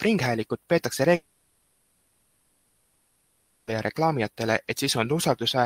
ringhäälingut, peetakse ja reklaamijatele, et sisu on usaldusväärne